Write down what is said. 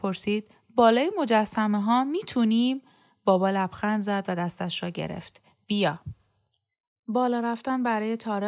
پرسید بالای مجسمه ها میتونیم؟ بابا لبخند زد و دستش را گرفت. بیا. بالا رفتن برای تارق